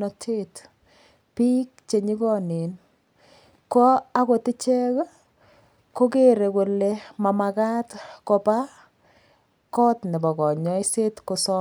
kimnotet piik chenyikonen ko akot ichek kokerei kole mamakaat kopa koot nepo konyoiset kosom